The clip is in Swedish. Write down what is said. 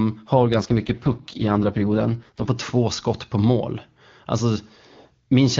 har ganska mycket puck i andra perioden, de får två skott på mål. Alltså min